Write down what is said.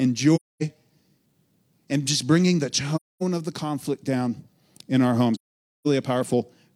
and joy and just bringing the tone of the conflict down in our homes. really a powerful